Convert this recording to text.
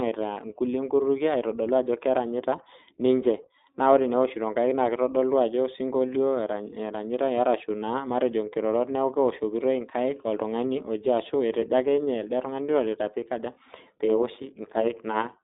nkulie nkutukienitoki sii aaku kelio anaa